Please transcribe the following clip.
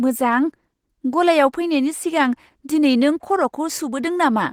मोजां! गलायाव फैनायनि सिगां दिनै नों खर'खौ सुबोदों नामा?